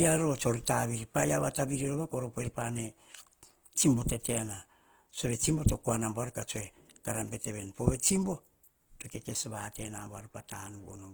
ro tseor tavi paia vata viri rova kor poer pane tsibo tetena tsibo tokwana buar kah tsoe kara bete veni. Pove tsibo tokes vate na buar patanubunubu